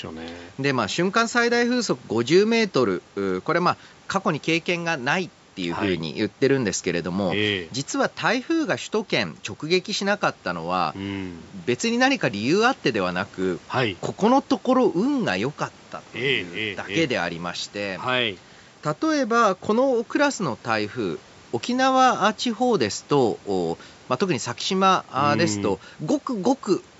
よね。うん、で、まあ、瞬間最大風速50メートル、これ、まあ、過去に経験がないっていうふうに言ってるんですけれども、はい、実は台風が首都圏直撃しなかったのは、うん、別に何か理由あってではなく、はい、ここのところ運が良かったというだけでありまして、はい、例えばこのクラスの台風、沖縄地方ですと、まあ、特に先島ですと、ごくごく